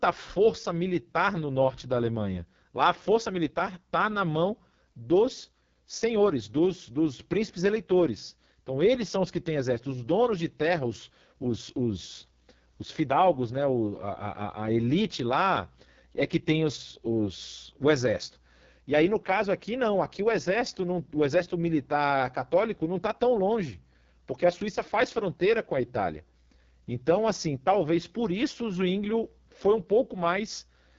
força militar no norte da Alemanha. Lá a força militar está na mão dos senhores, dos, dos príncipes eleitores. Então eles são os que têm exército, os donos de terra, os, os, os, os fidalgos, né? O, a, a, a elite lá é que tem os, os, o exército. E aí, no caso aqui, não. Aqui o exército, não, o exército militar católico não está tão longe, porque a Suíça faz fronteira com a Itália. Então, assim, talvez por isso o Zwinglio foi um pouco mais